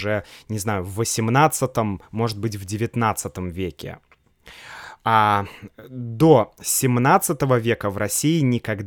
уже, не знаю, в 18, может быть, в 19 веке а до 17 века в России никогда